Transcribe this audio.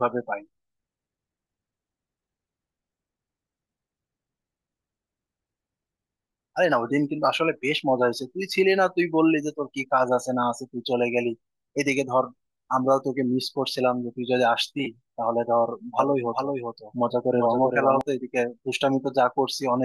কিভাবে পাই আরে না ওই দিন কিন্তু আসলে বেশ মজা হয়েছে তুই ছিলি না তুই বললি যে তোর কি কাজ আছে না আছে তুই চলে গেলি এদিকে ধর আমরাও তোকে মিস করছিলাম যে তুই যদি আসতি তাহলে ধর ভালোই হতো মজা করে রঙও খেলা হতো এদিকে দুষ্টামি তো যা করছি